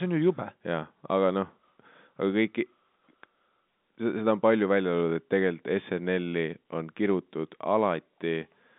see on ju jube. jah, aga noh, aga kõik, seda on palju välja öeldud, et tegelikult SNL-i on kirutud alati,